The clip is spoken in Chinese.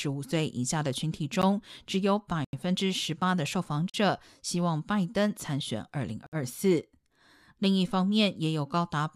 五岁以下的群体中，只有百分之十八的受访者希望拜登参选二零二四。另一方面，也有高达